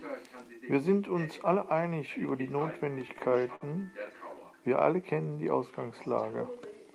Wir sind uns alle einig über die Notwendigkeiten, wir alle kennen die Ausgangslage.